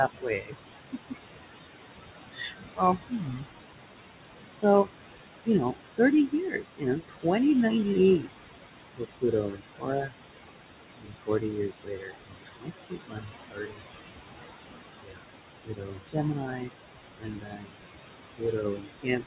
halfway. So, hmm. So, you know, 30 years, you know, 2098 for Pluto in Taurus. And then 40 years later, in 2138, you have Pluto in Gemini. And then Pluto in Cancer